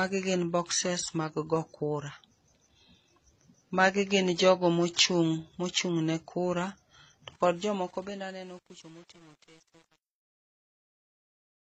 magi gin boxes mag go kura. Magi gin jogo mochung', mochung' ne kura, kod jomoko bende aneno kucha moting'o otese minyumo eigi.